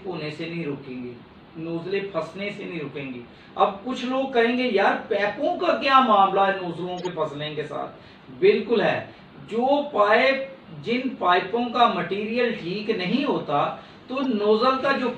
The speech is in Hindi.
होने से नहीं रुकेंगी नोजले फंसने से नहीं रुकेंगी अब कुछ लोग कहेंगे यार पैपों का क्या मामला है नोजलों के फंसने के साथ बिल्कुल है जो पाइप जिन पाइपों का मटेरियल ठीक नहीं होता तो नोजल का जो